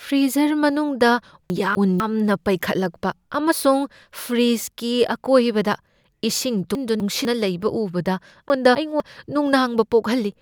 freezer ꯃꯅꯨꯡꯗ ꯎꯟ ꯌꯥꯝꯅ ꯄꯩꯒꯠꯂꯛꯄ ꯑꯃꯁꯨꯡ ꯐ꯭ꯔꯤꯗ꯭ꯖꯀꯤ ꯑꯀꯣꯏꯕꯗ ꯏꯁꯤꯡ ꯇꯨꯡꯁꯤꯟꯗꯨꯅ ꯂꯩꯕ ꯎꯕꯗ ꯑꯩꯉꯣꯟꯗ ꯅꯨꯡꯅꯥꯡꯕ ꯄꯣꯛꯍꯜꯂꯤ,